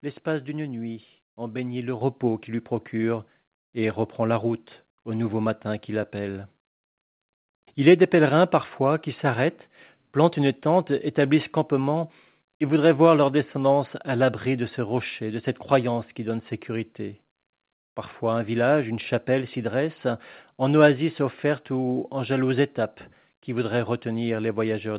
l'espace d'une nuit, en baignit le repos qui lui procure, et reprend la route au nouveau matin qui l'appelle. Il est des pèlerins parfois qui s'arrêtent, plantent une tente, établissent campement, et voudraient voir leur descendance à l'abri de ce rocher, de cette croyance qui donne sécurité. Parfois un village, une chapelle s'y dresse, en oasis offerte ou en jalouse étape qui voudrait retenir les voyageurs